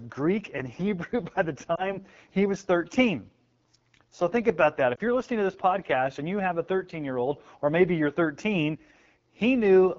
Greek and Hebrew by the time he was 13. So think about that. If you're listening to this podcast and you have a 13 year old, or maybe you're 13, he knew